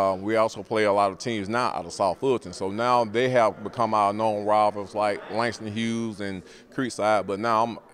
we also play a lot of teams now out of South Fulton. So now they have become our known rivals like Langston Hughes and Creekside. But now I'm